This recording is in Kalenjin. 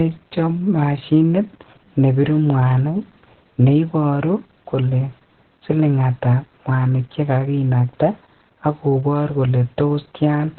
kechop mashinit nebiru mwanik neiboru kole siling ata chekakinakta ak kobor kole tos tian